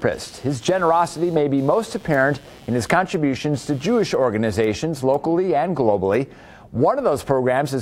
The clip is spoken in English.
His generosity may be most apparent in his contributions to Jewish organizations locally and globally. One of those programs is